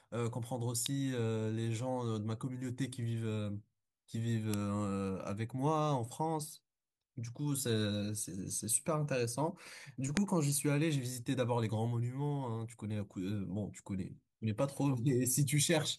euh, comprendre aussi euh, les gens euh, de ma communauté qui vivent, euh, qui vivent euh, avec moi en France. Du coup, c'est c'est- c'est super intéressant. Du coup, quand j'y suis allé, j'ai visité d'abord les grands monuments. hein. Tu connais la cou- euh, bon, tu connais, mais pas trop. Mais si tu cherches,